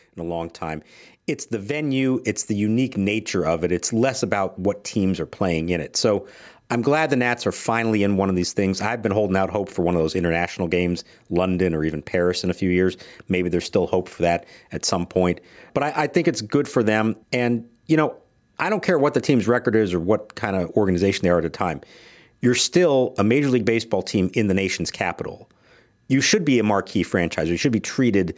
in a long time. It's the venue, it's the unique nature of it. It's less about what teams are playing in it. So I'm glad the Nats are finally in one of these things. I've been holding out hope for one of those international games, London or even Paris in a few years. Maybe there's still hope for that at some point. But I, I think it's good for them. And, you know, I don't care what the team's record is or what kind of organization they are at a the time you're still a Major League Baseball team in the nation's capital. You should be a marquee franchise. You should be treated